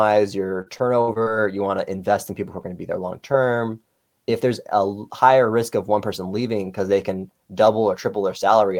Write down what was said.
your turnover. You want to invest in people who are going to be there long term. If there's a higher risk of one person leaving because they can double or triple their salary